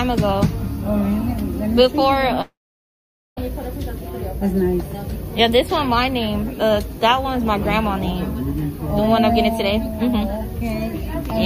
ago. Oh, Before. Uh, That's nice. Yeah, this one my name. Uh, that one's my grandma name. The one I'm getting today. Mm -hmm. Okay. And